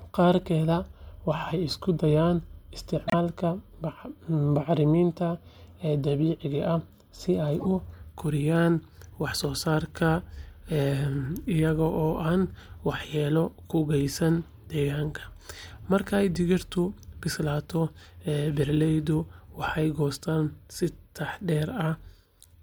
qaarkeed waxay isku dayaan isticmaalka bacriminta dabiiciga ah si ay u kordhiyaan wax-soosaarka iyaga oo aan waxyeello u geysan deegaanka. Markay digirtu bislaato, beeraleydu waxay u goostaan si taxaddar leh,